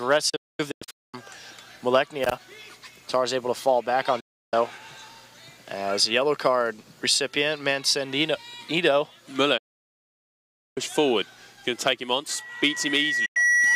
aggressive move there from Maleknia. Tar's able to fall back on though. As a yellow card recipient, Mancendino. Mueller push forward going to take him on, beats him easily.